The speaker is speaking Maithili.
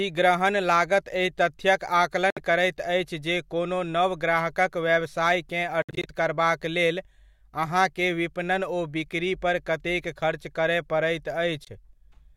अधिग्रहण लागत एहि तथ्यक आकलन करैत अछि जे कोनो नव ग्राहकक व्यवसायकेँ अर्जित करबाक लेल अहाँकेँ विपणन ओ बिकरी पर कतेक खर्च करय पड़ैत अछि।